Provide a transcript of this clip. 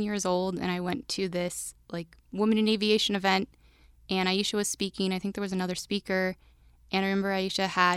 years old and I went to this like women in aviation event and Aisha was speaking. I think there was another speaker and I remember Aisha had,